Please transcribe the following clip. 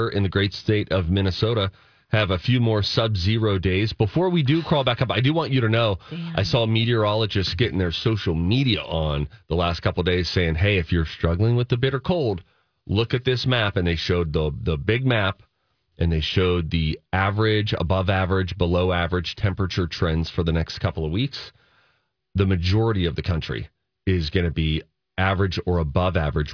in the great state of Minnesota have a few more sub-zero days. Before we do crawl back up, I do want you to know Damn. I saw meteorologists getting their social media on the last couple days saying, "Hey, if you're struggling with the bitter cold, look at this map." And they showed the the big map and they showed the average, above average, below average temperature trends for the next couple of weeks. The majority of the country is going to be average or above average.